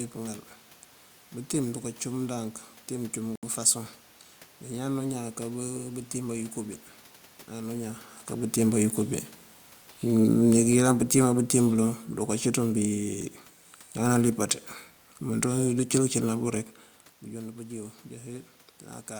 pëŋal. Bëtíim bunka cum ndank, butíim cum ngëfasoŋ. Ñaan o ñaan aká bëtim bayunki bí, ñaan o ñaan aká bëtíim bayunki bí. Mëndiŋ yëlan bëtíim bëloŋ mënduka cí ţun bí ñaan nalipaţi. Umënţun këcëli këcëli uburu wí bunjund pëjiwu, nunjá hee ñaan ká